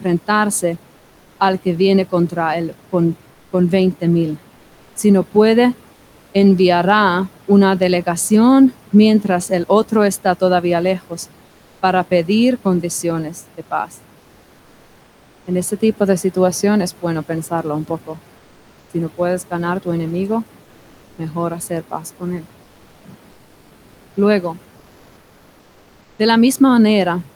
enfrentarse al que viene contra él con, con mil. Si no puede, enviará una delegación mientras el otro está todavía lejos para pedir condiciones de paz. En este tipo de situaciones es bueno pensarlo un poco. Si no puedes ganar tu enemigo, mejor hacer paz con él. Luego, de la misma manera,